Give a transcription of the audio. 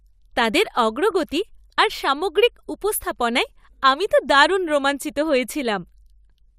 তাদের অগ্রগতি আর সামগ্রিক উপস্থাপনায় আমি তো দারুণ রোমাঞ্চিত হয়েছিলাম।